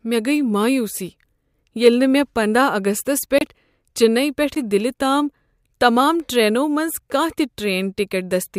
مےٚ گیہ مایوٗسی ییٚلہ نہٕ مےٚ پندہَ اگستَس پیٹھ چننے پیٹھٕ دلہ تام تمام ٹرٛیننو منزٕ کانٛہہ تہ ٹرٛین ٹکٹ دٔستیاب